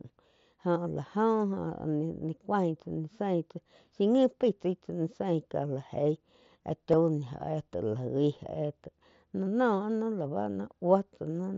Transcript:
joh la jo áh ni-ni cuáin tsá zein tsá shí ngi pei tsai tsa zein ká la eih áh cho ne jo éh loi jóh éh lá noh áh ni buo tsá ni